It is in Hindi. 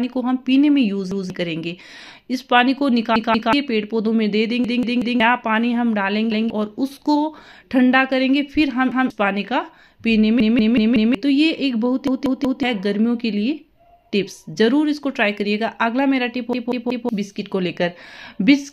को हम पीने में यूज़ नहीं करेंगे इस पानी को निकाल लेंगे पेड़ पौधों में दे देंगे फिर नया पानी हम डालेंगे और उसको ठंडा करेंगे फिर हम इस पानी का पीने में यूज़ लेंगे तो ये एक बहुत ही यूज़फुल है गर्मियों के लिए टिप्स ज़रूर इसको ट्राई करिएगा अगला मेरा टिप होगा देखिए बिस्किट को लेकर बिस्किट